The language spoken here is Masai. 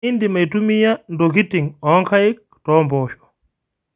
Indim atumiya ntokitin ookaik too mpoosho